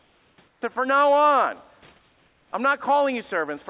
So from now on, I'm not calling you servants, for